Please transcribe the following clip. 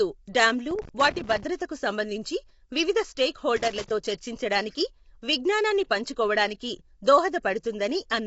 డ్యామ్లు, వాటి భద్రతకు సంబంధించి వివిధ స్టేక్ హోల్డర్లతొ చర్చించడానికి, విజ్ఞానాన్ని పంచుకోవడానికి దోహదపడుతుందని